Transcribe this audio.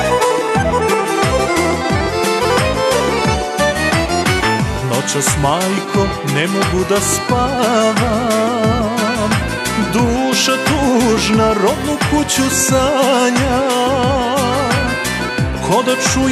Noćas majko ne mogu da spavam Duša tužna rodnu kuću sanja Ko da čuje